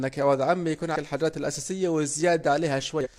انك يا واد عمي يكون الحاجات الأساسية وشوية عليها زيادة